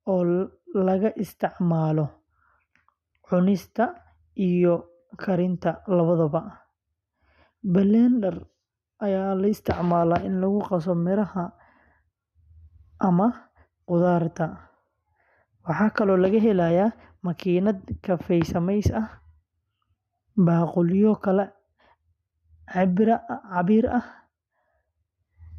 oo laga isticmaalo cunista iyo karinta labadaba, blender lagu qaso miraha ama khudaarta, makiinad kafee sameysa, baaquliyo kala cabbir ah,